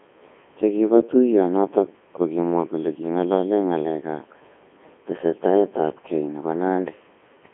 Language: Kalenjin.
Che kiba tuiyet noto ko kimwa kole kingalalee ngalek ab tesetaetabkei nebo Nandi